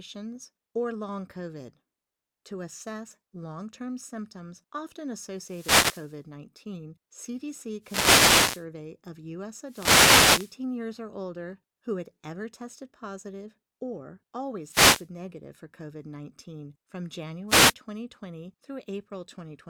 conditions or long COVID to assess long term symptoms often associated with COVID 19, CDC conducted a survey of U.S. adults 18 years or older who had ever tested positive or always tested negative for COVID 19 from January 2020 through April